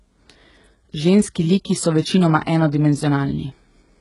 Ženski liki so večinoma enodimenzionalni.